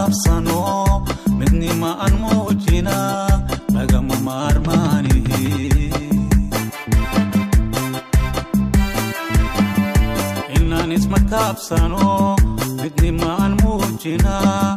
kaabsano midnima aan muujina lagama maarmaanihi inaan isma kaabsano midnima aan muujina